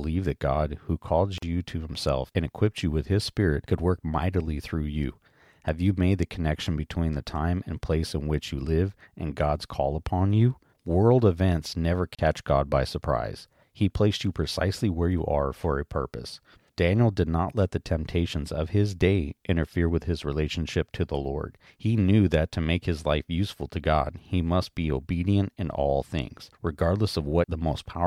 believe that God, who called you to himself and equipped you with his spirit, could work mightily through you? Have you made the connection between the time and place in which you live and God's call upon you? World events never catch God by surprise. He placed you precisely where you are for a purpose. Daniel did not let the temptations of his day interfere with his relationship to the Lord. He knew that to make his life useful to God, he must be obedient in all things. Regardless of what the most